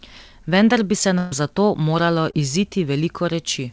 Vendar bi se nam za to moralo iziti veliko reči.